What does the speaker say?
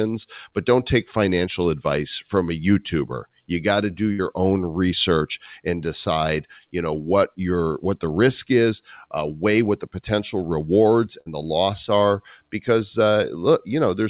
but don't take financial advice from a YouTuber you got to do your own research and decide you know what your what the risk is uh, weigh what the potential rewards and the loss are because uh, look you know there's